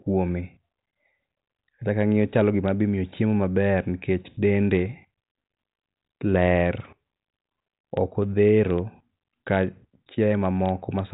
kuome. Kacha kang'iye ochalo gima be imiyo chiemo maber ,nikech dende ler. Ok odhero ka chiaye mamoko ma